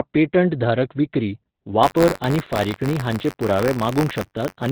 patent धारक विक्री, वापर आनी फारीकणी हांचे पुरावे मागूंक शकतात आनी